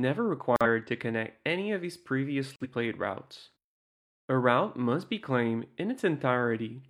never required to connect any of his previously played routes. A route must be claimed in its entirety